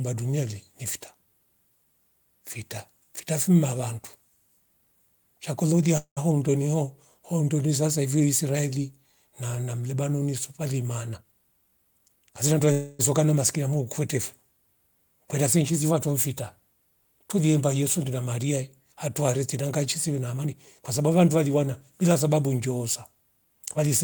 duniale ni vita, vita fuma mavandu shakulolia ho ndweni ho ho nduliza saivi israeli na na mlebanoni sukwa limana kazarindwai soka maskini ya mu kwetefo kwera sinzshi vato womfita tuli emba yosu ndira maria hatuwari tirangara ishini iwe na amani kwasabava ndwali wana bila sababu njoosa alisengeta